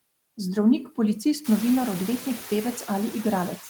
Zdravnik, policist, novinar, odvetnik, pevec ali igralec.